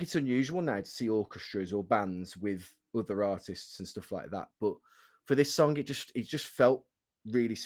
it's unusual now to see orchestras or bands with other artists and stuff like that, but for this song it just it just felt really